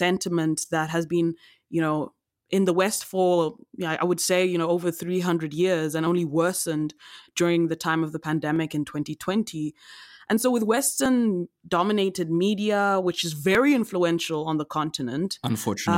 sentiment that has been, you know, in the West for, I would say, you know, over 300 years and only worsened during the time of the pandemic in 2020. And so, with Western dominated media, which is very influential on the continent, unfortunately,